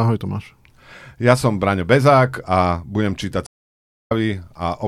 Ahoj Tomáš. Ja som Braňo Bezák a budem čítať správy a